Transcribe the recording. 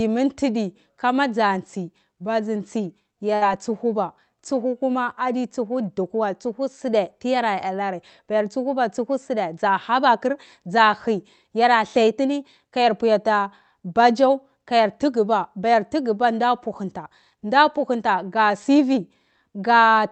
yemi tidi kama zarisi bazi tsiyara zulaua, zuku koma adi zuku dukuwa zuku side iyara anari, bayar zukuba sa haba kur sa hi yara thali tini ka yarmbuyi tini ata bajaw kayar tukuba, bayar tukuba da puhunta, da puhunta ka sifi, ka